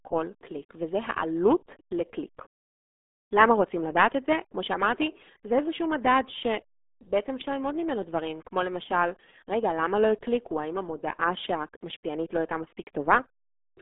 כל קליק, וזה העלות לקליק. למה רוצים לדעת את זה? כמו שאמרתי, זה איזשהו מדד ש... בעצם אפשר ללמוד ממנו דברים, כמו למשל, רגע, למה לא הקליקו? האם המודעה שהמשפיענית לא הייתה מספיק טובה?